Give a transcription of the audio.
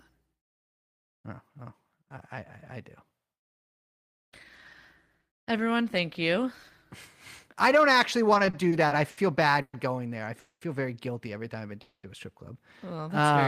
that. Oh, oh I, I, I do. Everyone, thank you. I don't actually want to do that. I feel bad going there. I feel very guilty every time I've been to a strip club. Oh, that's